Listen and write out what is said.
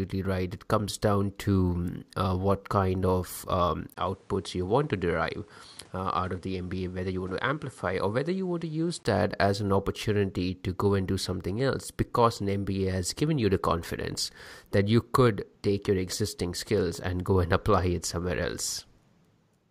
right. It comes down to uh, what kind of um, outputs you want to derive uh, out of the MBA, whether you want to amplify or whether you want to use that as an opportunity to go and do something else because an MBA has given you the confidence that you could take your existing skills and go and apply it somewhere else.